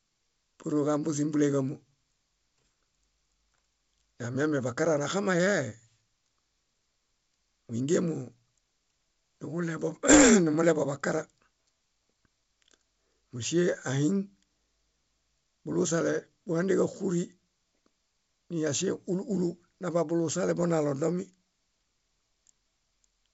purġambuzim búleġamo. Namiamebakara naxamayae. Múingemoo, nuġuɭebo, hũhũ, numuɭeboḃakara. Múŝie ahiŋ bulusale búhandeġaxuri. Niyaŝeŋ úlu úlu naḃabulusale bonalodomi.